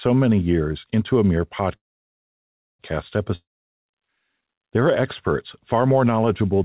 so many years into a mere podcast episode. There are experts, far more knowledgeable